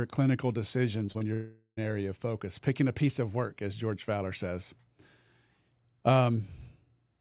clinical decisions when you're area of focus, picking a piece of work, as George Faller says. Um,